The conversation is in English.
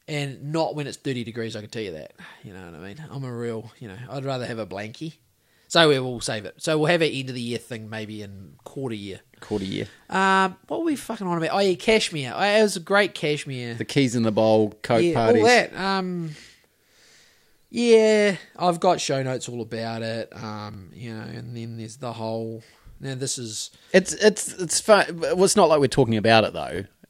and not when it's 30 degrees, I can tell you that. You know what I mean? I'm a real, you know, I'd rather have a blankie. So we will save it. So we'll have an end of the year thing maybe in quarter year. Quarter year. Um, what were we fucking on about? Oh yeah, cashmere. it was a great cashmere. The keys in the bowl, coke yeah, parties. All that. Um, yeah, I've got show notes all about it. Um, you know, and then there's the whole. Now this is. It's it's it's fun. it's not like we're talking about it though.